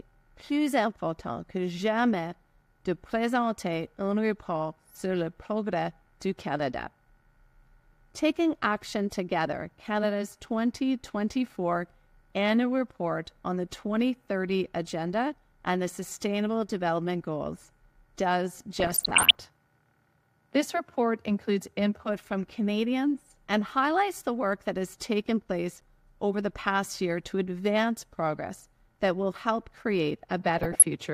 plus important que jamais de présenter un report sur le progrès du Canada. Taking Action Together, Canada's 2024 Annual Report on the 2030 Agenda and the Sustainable Development Goals, does just that. This report includes input from Canadians, and highlights the work that has taken place over the past year to advance progress that will help create a better future